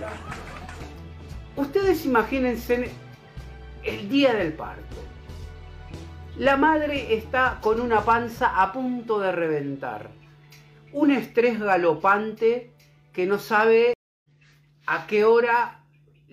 Ustedes imagínense el día del parto. La madre está con una panza a punto de reventar. Un estrés galopante que no sabe a qué hora